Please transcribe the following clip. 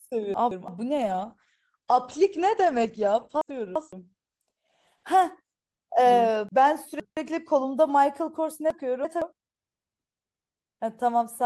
seviyorum. Aa bu ne ya? Aplik ne demek ya? Pas diyorum. Heh, ee, ben sürekli kolumda Michael Kors ne takıyorum? Ha, tamam